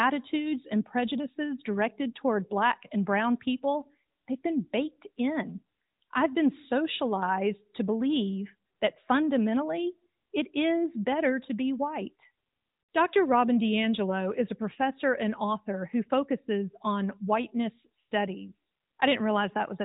attitudes and prejudices directed toward Black and Brown people They've been baked in. I've been socialized to believe that fundamentally it is better to be white. Dr. Robin DiAngelo is a professor and author who focuses on whiteness studies. I didn't realize that was a